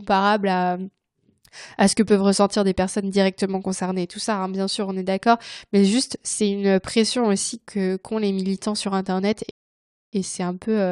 comparable à à ce que peuvent ressentir des personnes directement concernées, tout ça, hein, bien sûr, on est d'accord, mais juste c'est une pression aussi que qu'ont les militants sur Internet et c'est un peu euh,